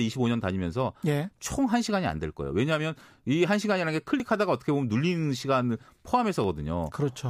25년 다니면서 예. 총 1시간이 안 될 거예요. 왜냐하면 이 1시간이라는 게 클릭하다가 어떻게 보면 눌리는 시간을 포함해서거든요. 그렇죠.